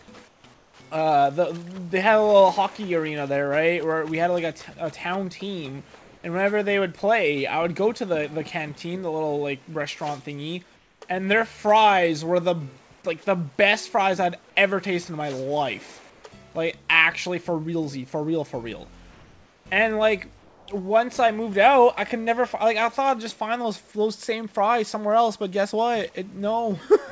uh, the, they had a little hockey arena there, right, where we had like a town team and whenever they would play, I would go to the, the canteen, the little like restaurant thingy, and their fries were the like the best fries I'd ever tasted in my life. Like actually for real for real, for real. And like once I moved out, I could never like I thought I'd just find those those same fries somewhere else, but guess what? It, no.